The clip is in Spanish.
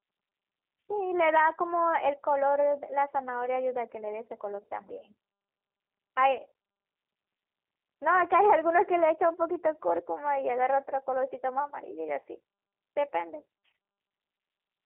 Sí, le da como el color, la zanahoria ayuda a que le dé ese color también. Ay, No, que hay algunos que le echan un poquito de cúrcuma y agarra otro colorcito más amarillo y así. Depende.